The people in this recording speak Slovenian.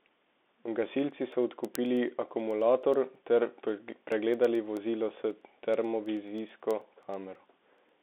Gasilci so odklopili akumulator ter pregledali vozilo s termovizijsko kamero.